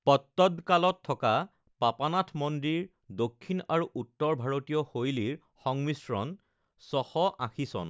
পট্টদকালত থকা পাপানাথ মন্দিৰ-দক্ষিণ আৰু উত্তৰ ভাৰতীয় শৈলীৰ সংমিশ্ৰণ, ৬৮০ চন